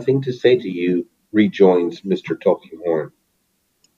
nothing to say to you," rejoins Mr. Tulkinghorn.